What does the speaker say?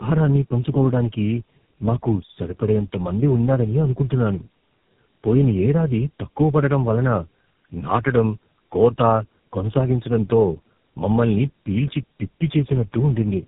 భారాన్ని పంచుకోవడానికి మాకు సరిపడేంత మంది ఉన్నారని అనుకుంటున్నాను. పోయిన ఏడాది తక్కువ పడడం వలన నాటడం, కోత, కొనసాగించడంతో మమ్మల్ని పీల్చిపిప్పి చేసినట్టు ఉండింది,